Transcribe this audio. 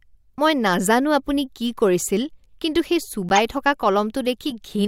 মই নাজানো আপুনি কি কৰিছিল কিন্তু সেই চোবাই থকা কলমটো দেখি ঘিণ